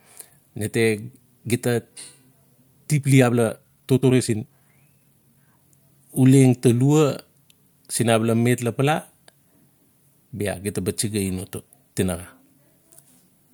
Nate gita tiplin abala totore siin uleng ta luq siin abala met laperda, bia gita ba tsigai no tinaxa.